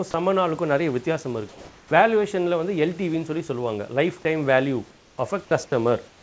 சம நாளுக்கும் நிறைய வித்தியாசம் இருக்குது வேல்யூவேஷனில் வந்து எல்டிவின்னு சொல்லி சொல்லுவாங்க lifetime value of a customer